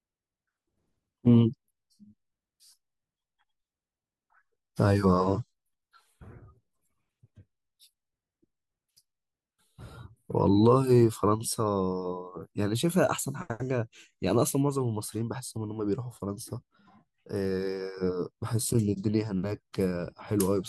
مم. ايوه اه والله فرنسا يعني شايفها احسن حاجه يعني أنا اصلا معظم المصريين بحسهم ان هم بيروحوا فرنسا أه بحس ان الدنيا هناك آه، حلوه قوي